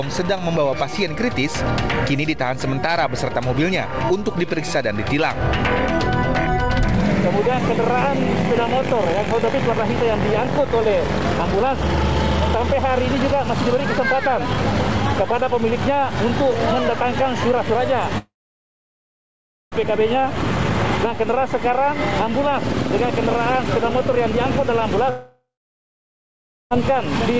sedang membawa pasien kritis, kini ditahan sementara beserta mobilnya untuk diperiksa dan ditilang. Kemudian kendaraan sepeda motor yang otomatis warna hitam yang diangkut oleh ambulans sampai hari ini juga masih diberi kesempatan kepada pemiliknya untuk mendatangkan surat-suratnya, BPKB-nya. Nah, kendaraan sekarang ambulans dengan kendaraan sepeda motor yang diangkut dalam ambulans diamankan di